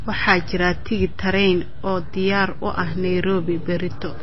waxaa jira tigidh tareen oo diyaar u ah nairobi berrito